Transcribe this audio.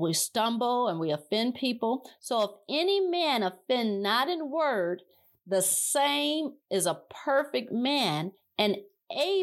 we stumble and we offend people. So if any man offend not in word, the same is a perfect man and able